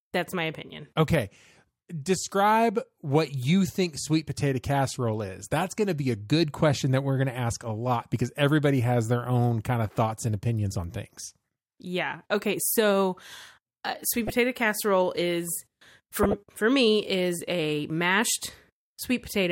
that's my opinion. Okay. Describe what you think sweet potato casserole is. That's going to be a good question that we're going to ask a lot because everybody has their own kind of thoughts and opinions on things. Yeah. Okay. So, uh, sweet potato casserole is for for me is a mashed sweet potato